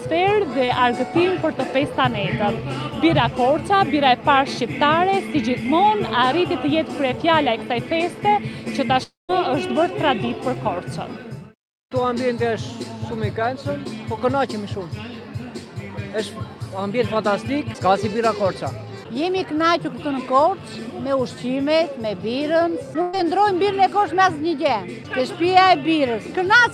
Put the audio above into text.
atmosferë dhe argëtim për të festa netën. Bira Korqa, bira e parë shqiptare, si gjithmonë, arriti të jetë kërë e fjalla e kësaj feste, që tashmë është bërë tradit për Korqën. Tu ambjente është shumë i kënësën, po kënaqemi shumë. është ambjente fantastikë, ka si bira Korqa. Jemi kënaqë këtu në Korqë, me ushqimet, me birën. Nuk e ndrojmë birën e Korqë me asë një gjenë. Të e birës. Kënaqë